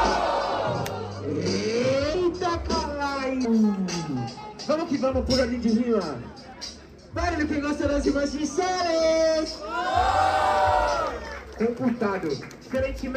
Eita, caralho! Vamos que vamos por ali de rima. Barulho quem gosta das rimas sinceras! Computado. Diferentemente,